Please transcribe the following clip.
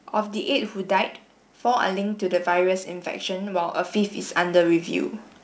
of the eight who died four are linked to the virus infection while a fifth is under review